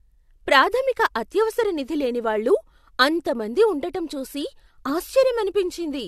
ప్రాథమిక అత్యవసర నిధి లేని వాళ్ళు అంతమంది ఉండటం చూసి ఆశ్చర్యమనిపించింది.